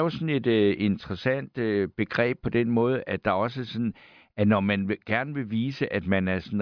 jo sådan et øh, interessant øh, begreb på den måde, at der også sådan, at når man gerne vil vise, at man er sådan